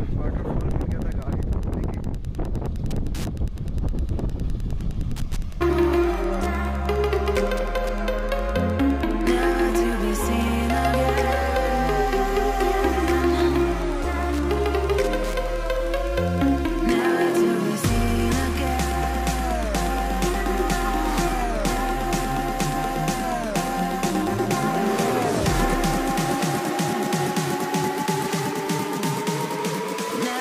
waterfall मिल गया था गाड़ी के